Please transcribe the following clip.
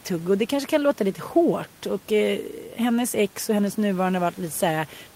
tugg och det kanske kan låta lite hårt. Och eh, hennes ex och hennes nuvarande har varit lite så här,